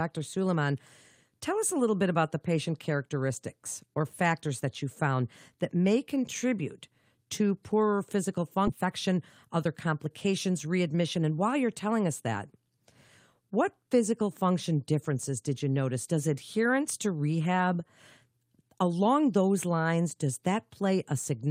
Dr. Suleiman. Tell us a little bit about the patient characteristics or factors that you found that may contribute to poorer physical function, infection, other complications, readmission. And while you're telling us that, what physical function differences did you notice? Does adherence to rehab, Along those lines, does that play a